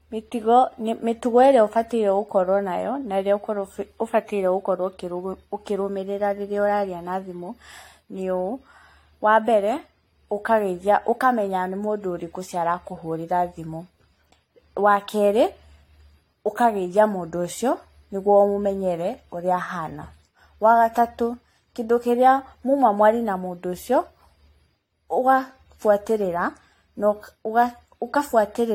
Mĩtugo, mĩtugo ĩrĩa ũbataire gũkorwo nayo, na ĩrĩa ũbataire gũkorwo ũkĩrũmĩrĩra rĩrĩa ũraria na thimũ nĩ ũũ; Wa mbere ũkageithia, ũkamenya nĩ mũndũ ũrĩkũ ũcio ũrakũhũrĩra thimu. Wa keerĩ, ũkageithia mũndũ ũcio nĩgũo ũmũmenyere ũrĩa ahana. Wa gatatũ, kĩndũ kĩrĩa muma mwarie na mũndũ ũcio ũgabwatĩrĩra, na ũkabwatĩrĩra